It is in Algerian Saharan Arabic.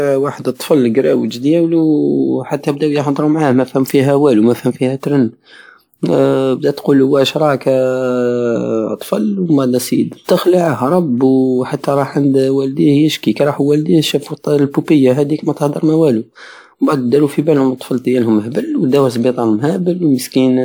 تع واحد الطفل القراوج ديولو حتى بداو يهدرو معا مافهم فيها والو مافهم فيها ترن بدات تقولو واشراك ياطفل وبعد السيد تخلع هرب وحتى راح عند والديه يشكي وكي راح عند والديه شاف البوبية هاديك ماتهدر ماوالو ومبعد دارو في بالهم الطفل ديالهم هبل وداوه لسبيطار مهابل مسكين